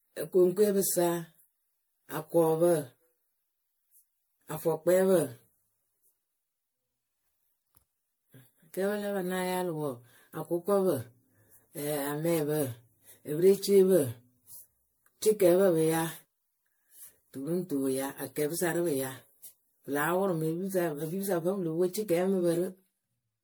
okoŋkwepǝ sa akɔɔpǝ. Afɔkpɛpǝ Kɛɛpǝ lǝ ǝpǝ ŋ́ na yaalǝ wɔɔ: akʊkɔpǝ ɛɛ amɛɛpǝ epereceepǝ cɩkɛɛpǝ pɨ yaa. tu ru ŋ tu wɨ yaa, akɛɛpɨ sa rɨ pɨ yaa pɨ láa wʊrʊ mɨ epipǝ sa epipǝ sa vǝ́ pɨ lo pwo cɩkɛɛyǝ ɨŋ mɨ pǝ rɨ.